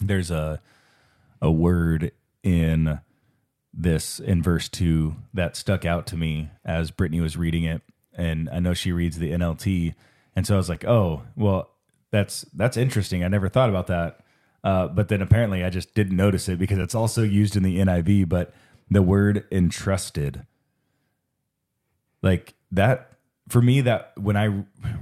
there's a a word in this in verse 2 that stuck out to me as Brittany was reading it and I know she reads the NLT and so I was like oh well that's that's interesting I never thought about that uh, but then apparently I just didn't notice it because it's also used in the NIV but the word entrusted like that for me that when I